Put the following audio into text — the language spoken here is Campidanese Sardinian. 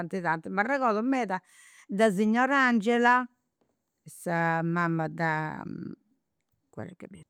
tanti tanti, m'arregordu meda de signora Angela, sa mama de